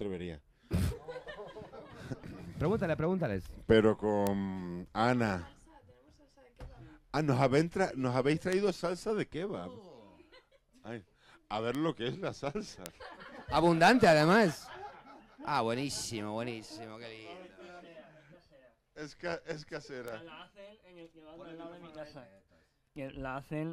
atrevería. pregúntale, pregúntales. Pero con Ana. Ah, nos, habéis nos habéis traído salsa de kebab. Ay, a ver lo que es la salsa. Abundante, además. Ah, buenísimo, buenísimo, qué lindo. Es, que es casera. La hacen en el kebab al lado de mi casa. La hacen